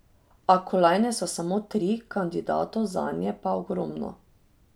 A kolajne so samo tri, kandidatov zanje pa ogromno.